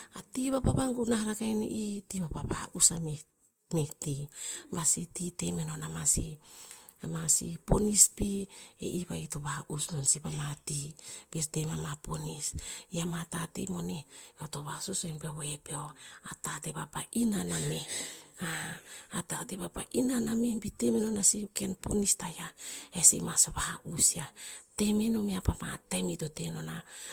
A ti vapa vagunah rakah ineh i, ti vapa va'us o meh- meh ti. Ba sih ti temenon o ama sih- sih ponis. I ama tateh boneh eo to vasusuen pe we peo. A tateh vapa inan a meh, a tateh vapa inan a meh bi temenon a sih, o ken ponis taiah. Eh sih mas va'us ya, te menon ya pa ma tem ito tehnon a